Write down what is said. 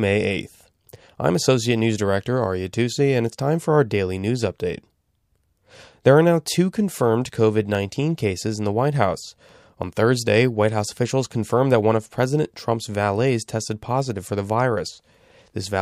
May 8th. I'm Associate News Director Arya Tusi, and it's time for our daily news update. There are now two confirmed COVID 19 cases in the White House. On Thursday, White House officials confirmed that one of President Trump's valets tested positive for the virus. This